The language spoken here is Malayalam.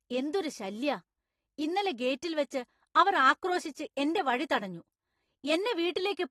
എന്തൊരു ശല്യാ. ഇന്നലെ ഗേറ്റിൽവെച്ച് അവർ ആക്രോശിച്ച്‌ എന്‍റെ വഴി തടഞ്ഞു, എന്നെ വീട്ടിലേക്ക്